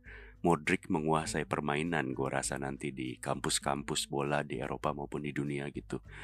Modric menguasai permainan gue rasa nanti di kampus-kampus bola di Eropa maupun di dunia gitu